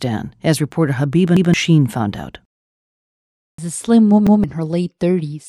as reporter Habiba Nosheen found out. Zoya is a slim woman in her late 30s.